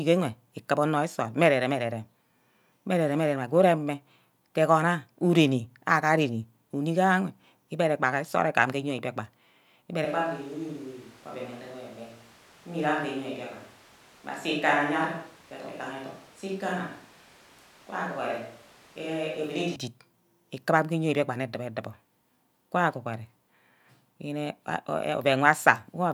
uje enwe ekuba anor nsort mme erem-rem, ere-rem, meh ere-rem-ere-rem ago urem mme ke ugonoha urem nne anick ho gba ge nsort mbikpan igbre gba ke oyo-yo-o-yo mme oven nduwor egbem, iniye ke nyeo mbiakpan mme asse ikana aye ari ke edug egaha edug, say ikanna, wana aguhure oven edi-dit ikuba ke ini mbikapan odubor-edubor, gwa-guhure yene oven wor asa, oven